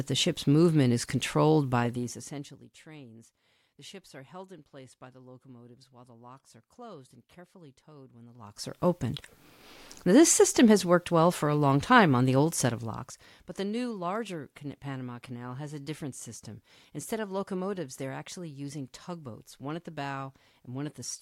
the ship's movement is controlled by these essentially trains. The ships are held in place by the locomotives while the locks are closed and carefully towed when the locks are opened. Now, this system has worked well for a long time on the old set of locks, but the new, larger Panama Canal has a different system. Instead of locomotives, they're actually using tugboats, one at the bow and one at the